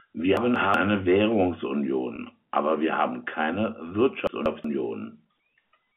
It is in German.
Wir haben eine Währungsunion, aber wir haben keine Wirtschaftsunion.